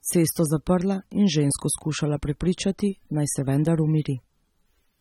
cesto zaprla in žensko skušala prepričati, naj se vendar umiri.